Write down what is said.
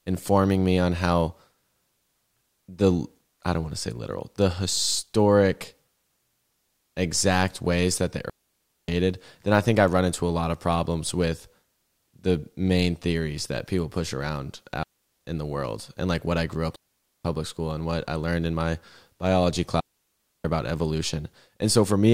informing me on how the I don't want to say literal, the historic exact ways that the created, then I think I run into a lot of problems with the main theories that people push around out in the world and like what I grew up public school and what I learned in my biology class about evolution. And so for me,